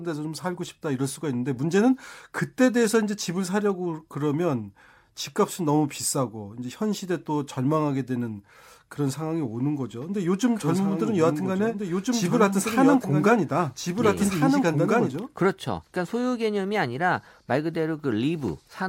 군데서 좀 살고 싶다 이럴 수가 있는데 문제는 그때 돼서 이제 집을 사려고 그러면 집값은 너무 비싸고 이제 현 시대 또 절망하게 되는 그런 상황이 오는 거죠. 근데 요즘 젊은 분들은 여하튼간에 집을 하여튼 사는 공간이다. 이렇게 네. 이제 인식한다는 거죠. 그렇죠. 그러니까 소유 개념이 아니라 말 그대로 그 리브 사는